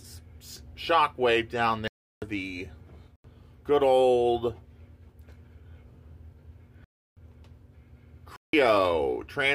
Shockwave down the good old Kre-O,